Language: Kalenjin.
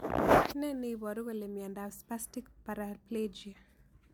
Ne neiparu kole miandop Spastic paraplegia